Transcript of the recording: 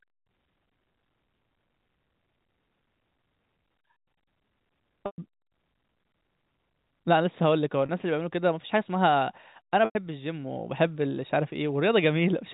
لا أنا لسه هقول لك هو الناس اللي بيعملوا كده مفيش حاجه اسمها انا بحب الجيم وبحب ال- مش عارف ايه والرياضه جميله مفيش